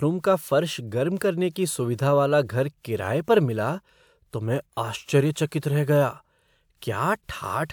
का फ़र्श गर्म करने की सुविधा वाला घर किराए पर मिला तो मैं आश्चर्यचकित रह गया। क्या ठाठ